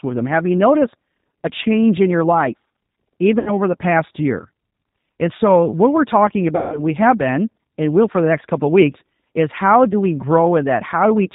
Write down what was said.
with them. Have you noticed a change in your life, even over the past year? And so, what we're talking about, we have been, and will for the next couple of weeks, is how do we grow in that? How do we